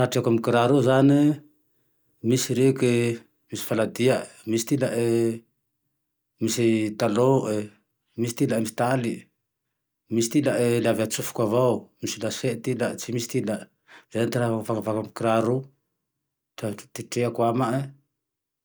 raha treko amy kiraro io zane e, misy reke misy faladiay e, misy ty ilae misy talon e, misy ty ilae misy taly emisy ty ilae le avy atsofoky avao, misy lase ty ilae, tsy misy ty ilae. Zay zane fantafantako amy kirako, raha ty treako amae.